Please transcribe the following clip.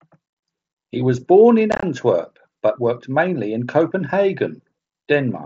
He was born in Antwerp but worked mainly in Copenhagen, Denmark.